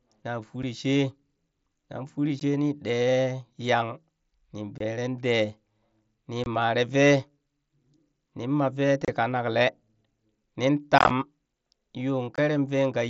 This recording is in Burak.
na furii shee nan furii shee nii ɗeeh yang nii bareen dee nin mare vee nin ma ve tii kanak lee nin tam yoo krem vee ka